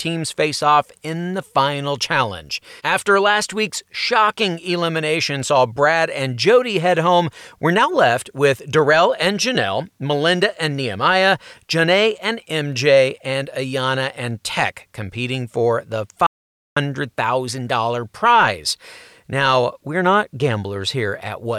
teams face off in the final challenge. After last week's shocking elimination saw Brad and Jody head home, we're now left with Darrell and Janelle, Melinda and Nehemiah, Janae and MJ, and Ayana and Teck competing for the 500. $100,000 prize. Now, we're not gamblers here at What